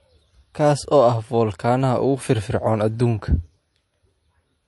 kaas oo ah foolkaanaha ugu firfircoon aduunka